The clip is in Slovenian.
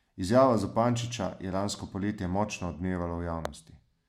Izjava Zupančiča je lansko poletje močno odmevala v javnosti.